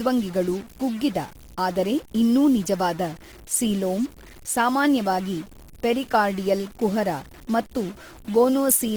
ಮೃದ್ವಂಗಿಗಳು ಕುಗ್ಗಿದ (ಆದರೆ ಇನ್ನೂ ನಿಜವಾದ) ಸೀಲೋಮ್ , ಸಾಮಾನ್ಯವಾಗಿ ಪೆರಿಕಾರ್ಡಿಯಲ್ ಕುಹರ ಮತ್ತು ಗೊನೊಸೀಲ್‌